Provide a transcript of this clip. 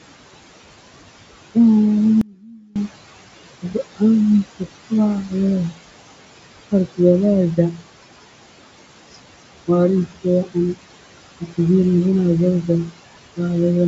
waa arrin ah oo go’aamisa kobaca iyo wax soosaarka dalagga. Marka biyo la siinayo berta, waxaa lagama